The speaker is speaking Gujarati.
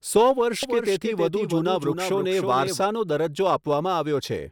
સો વર્ષ કે તેથી વધુ જૂના વૃક્ષોને વારસાનો દરજ્જો આપવામાં આવ્યો છે.